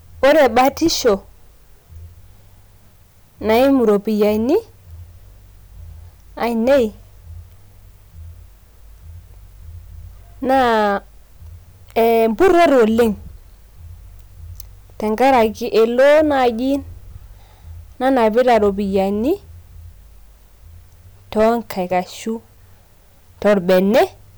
Ore batisho naimu iropiyiani ainei, naa empurrore oleng. Tenkaraki elo naji nanapita iropiyiani tonkaik ashu torbene,